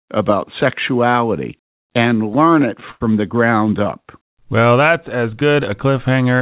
about sexuality and learn it from the ground up. Well, that's as good a cliffhanger